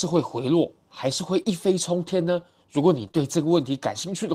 会回落，还是会一飞冲天呢？如果你对这个问题感兴趣的